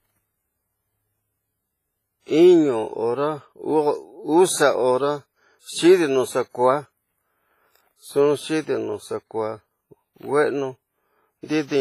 iñu ora, uxa ora xi ñdinu xaku xa ñxu xiñnu xaku ñwenu ñdi